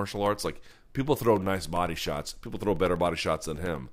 martial arts. Like people throw nice body shots, people throw better body shots than him,